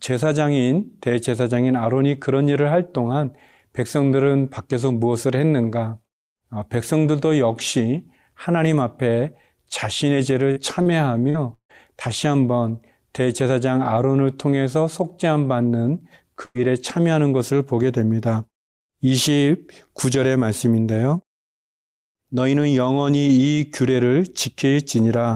제사장인 대제사장인 아론이 그런 일을 할 동안 백성들은 밖에서 무엇을 했는가? 어, 백성들도 역시 하나님 앞에 자신의 죄를 참회하며 다시 한번 대제사장 아론을 통해서 속죄함 받는 그 일에 참여하는 것을 보게 됩니다. 29절의 말씀인데요. 너희는 영원히 이 규례를 지킬지니라